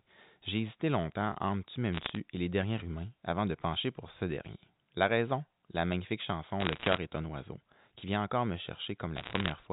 j'ai hésité longtemps entre Tu m'aimes-tu et Les derniers humains avant de pencher pour ce dernier. La raison La magnifique chanson Le cœur est un oiseau, qui vient encore me chercher comme la première fois